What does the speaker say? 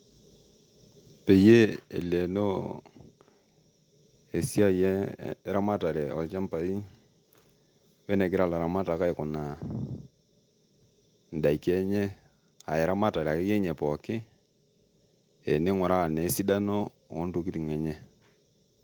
Peyie eleenoo esiai eramatare, olchampainonegirabilatamak aikunaa eramatare enye pookin. ning'uaaraa naa esidano ontokitin enye .